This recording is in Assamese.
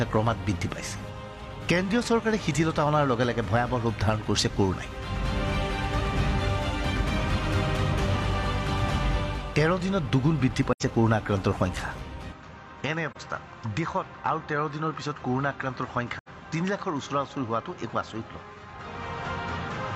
ক্ৰমাৎ বৃদ্ধি পাইছে কেন্দ্ৰীয় চৰকাৰে শিথিলতা অনাৰ লগে লগে ভয়াৱহ ৰূপ ধাৰণ কৰিছে কৰোণাই তেৰ দিনত দুগুণ বৃদ্ধি পাইছে কৰোণা আক্ৰান্তৰ সংখ্যা এনে অৱস্থাত দেশত আৰু তেৰ দিনৰ পিছত কৰোণা আক্ৰান্তৰ সংখ্যা তিনি লাখৰ ওচৰা ওচৰি হোৱাটো একো আচৰিত নহয়